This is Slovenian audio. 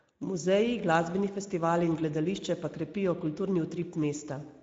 Muzeji, glasbeni festivali in gledališče pa krepijo kulturni utrip mesta.